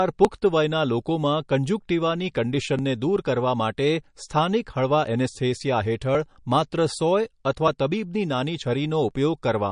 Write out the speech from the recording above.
પુખ્ત વયના લોકોમાં કન્જુક્ટીવાની કંડિશનને દૂર કરવા માટે સ્થાનિક હળવા એનેસ્થેસિયા હેઠળ માત્ર સોય અથવા તબીબની નાની છરીનો ઉપયોગ